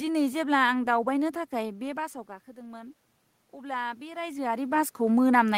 दिनै जेब्ला आं दावबायनो थाखाय बे बासआव गाखोदोंमोन, अब्ला बे रायजोआरि बासखौ मोनामनाय